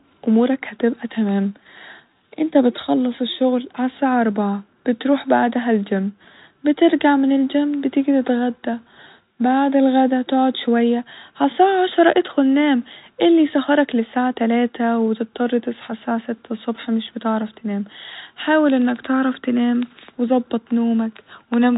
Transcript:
أمورك هتبقى تمام ، انت بتخلص الشغل ع الساعة أربعة بتروح بعدها الجيم ، بترجع من الجيم بتيجي تتغدى بعد الغدا تقعد شوية ، ع الساعة عشرة ادخل نام ، ايه اللي يسهرك للساعة تلاتة و تضطر تصحى الساعة ستة الصبح مش بتعرف تنام ، حاول انك تعرف تنام وظبط نومك ونام